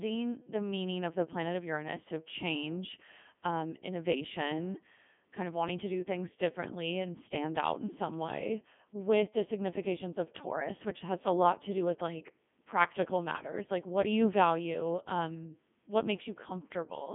the meaning of the planet of Uranus, so change, um, innovation, kind of wanting to do things differently and stand out in some way with the significations of Taurus, which has a lot to do with like practical matters. Like, what do you value? Um, what makes you comfortable?